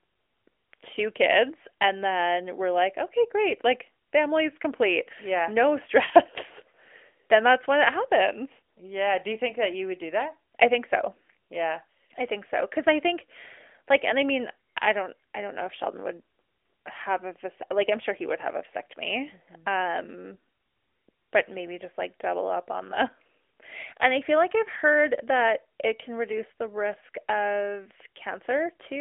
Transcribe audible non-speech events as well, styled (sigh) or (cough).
two kids and then we're like, okay, great. Like, family's complete. Yeah. No (laughs) stress. then that's when it happens. Yeah. Do you think that you would do that? I think so. Yeah. I think so. Cause I think, like, and I mean, I don't, I don't know if Sheldon would have a vas- like I'm sure he would have a vasectomy. Mm-hmm. Um but maybe just like double up on the (laughs) and I feel like I've heard that it can reduce the risk of cancer too